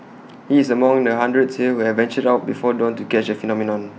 he is among the hundreds here who have ventured out before dawn to catch the phenomenon